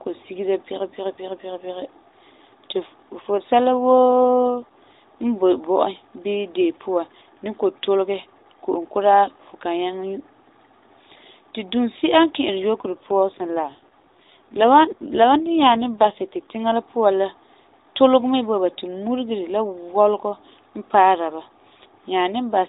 kɔ'ɔm sigera bigebigi ti fu sɛla woo n boi bɔ'en bii deo puan ni kɔ'ɔm tulegɛ ti ko'om kuraa ti fu kan nyaŋɛ nyu. Ti dunsi'a n ki'iri yogero pɔɔsin la, la wan la wan nyaa ni basɛ ti tiŋa la puan la tulegɛ mɛ bo ba ti mɔregerɛ la wɔlegɔ n paara ba nyaa ni basɛ